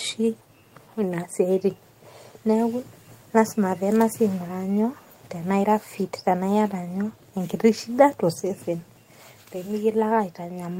nena siaitin. Neeku lasima peng'asi aing'uraa nyoo, tenaa ira fit. Tenaa yata nyoo, enkiti shida tosesen. Pemikilo ake aitanyamal,